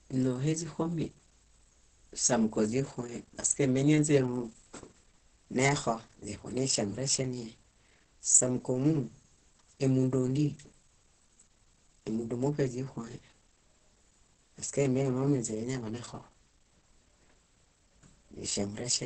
Ínoohe źíxomi: sámuko źíxõe paske méñenźelom neexo źixuniŝeŋureŝenie, sámukomumu, émunduondi, émundu muṗe źíxõe paske mélominźe eñaḃanexo. Źiŝeŋureŝenie.